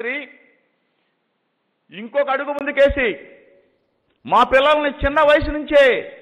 ఇంకొక అడుగు ముందుకేసి మా పిల్లల్ని చిన్న వయసు నుంచే